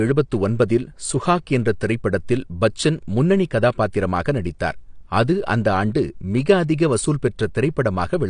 எழுபத்து ஒன்பதில் சுஹாக் என்ற திரைப்படத்தில் பச்சன் முன்னணிக் கதாபாத்திரமாக நடித்தார், அது அந்த ஆண்டு மிக அதிக வசூல் பெற்ற திரைப்படமாக